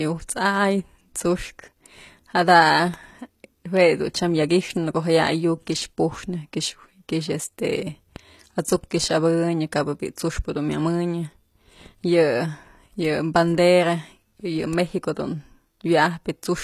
yë ujt's a'ay t'suxkë jada jue dun chyam yak i'ixpë ko'o jaya'ay yuk kyëx puxnë kyu kyëx este at'suk kyëx abëkyë kap bi'i t'suxpë dun myëmënyë yë yë bandera yë mexico dun wyajpyë t'suxkë